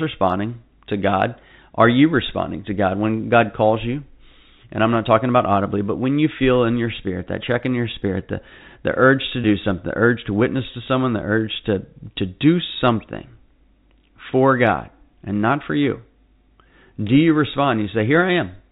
responding to God. Are you responding to God? When God calls you, and I'm not talking about audibly, but when you feel in your spirit, that check in your spirit, the, the urge to do something, the urge to witness to someone, the urge to, to do something for God and not for you, do you respond? You say, Here I am.